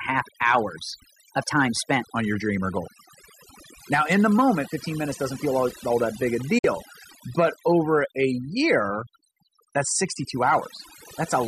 half hours of time spent on your dream or goal. Now, in the moment, 15 minutes doesn't feel all, all that big a deal, but over a year, that's 62 hours. That's a